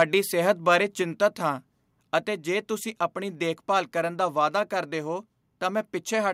ਤੁਹਾਡੀ ਸਿਹਤ ਬਾਰੇ ਚਿੰਤਤ ਹਾਂ ਅਤੇ ਜੇ ਤੁਸੀਂ ਆਪਣੀ ਦੇਖਭਾਲ ਕਰਨ ਦਾ ਵਾਅਦਾ ਕਰਦੇ ਹੋ ਤਾਂ ਮੈਂ ਪਿੱਛੇ